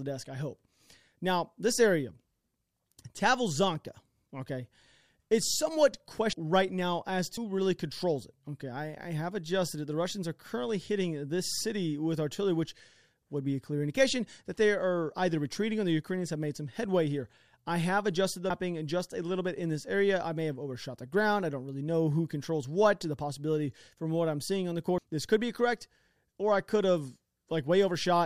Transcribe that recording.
of the desk. I hope. Now this area, Tavelzonka, okay, it's somewhat questionable right now as to who really controls it. Okay, I, I have adjusted it. The Russians are currently hitting this city with artillery, which would be a clear indication that they are either retreating or the Ukrainians have made some headway here. I have adjusted the mapping just a little bit in this area. I may have overshot the ground. I don't really know who controls what to the possibility from what I'm seeing on the course. This could be correct, or I could have like way overshot